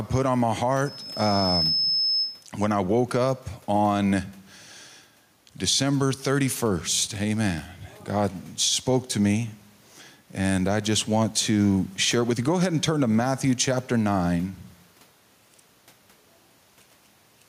put on my heart uh, when I woke up on December 31st. Amen. God spoke to me. And I just want to share it with you. Go ahead and turn to Matthew chapter 9.